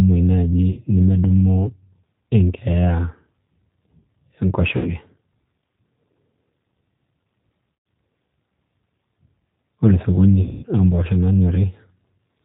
naaji medumu enkeeya enkoshoke Ore sokoni oomboosho naanyori